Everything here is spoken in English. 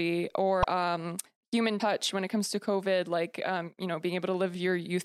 or um, human touch when it comes to COVID, like, um, you know, being able to live your youth.